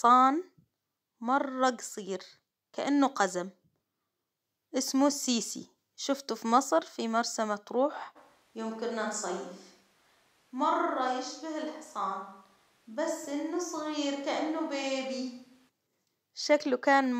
حصان مرة قصير، كإنه قزم، إسمه السيسي شفته في مصر في مرسى مطروح يوم كنا نصيف، مرة يشبه الحصان، بس إنه صغير كإنه بيبي، شكله كان